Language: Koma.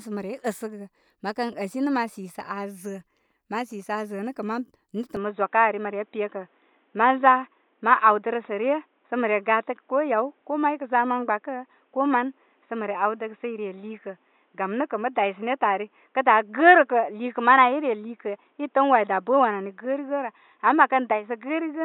sə mə rey əsəgə. Mə kə əsi nə' ma sisə aa zə'ə'. Ma sisə aa zə'ə' nə kə' netə mə zokə kari mə re pekə ma za ma awdərə sə ryə sə mə re gatəgə ko yaw ko may kə za man gbakə ko man sə mə awdə gə sə i liikə'. Gam nə kə mə daysə netə ari. Kə daa gəərə kə, lii kə' manə ai i re liikə i təə an waa ai daa bə wan ani gərigə rə ama mə kən daysə gərigə